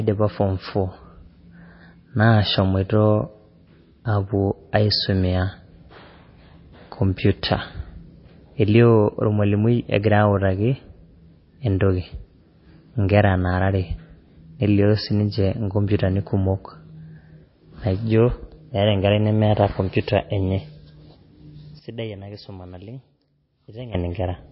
naidipa form four naashomoitoo aapo aisumea computer, eilioo ormwalumui egira autaki entoki inkera naara are, neilioo sii ninche kompyutani kumok naijo meetai enkaerai nemeeta computer enye, esidai en nkisoma naleng, eitengen inkera.